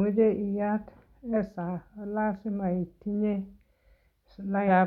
imoche iyaat mpesa konyolu itindoi laindab